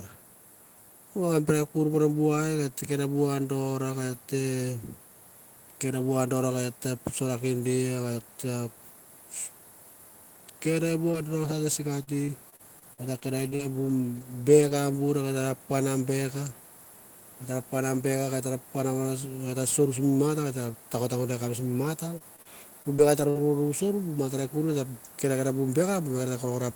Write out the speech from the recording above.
paku paku bu ai kenda bu andor sekati et ia kenda bur bu beka et ta ra pan na beka va et ta ra sor sim mat mi bek va ta rarou rou tsor kenda kenda bub bek a gi atekor kor